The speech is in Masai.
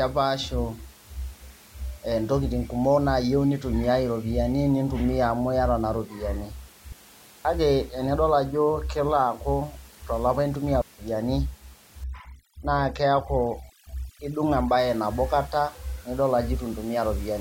kepaashu intokitin kumok nayieu nitumiae iropiyiani nintumia amu iyata naa iropiyiani kake enidol ajo kelo aaku tolapa intumia iropiyiani naa keeku idung embaye nabo kata naidol ajo etu intumia iropiyiani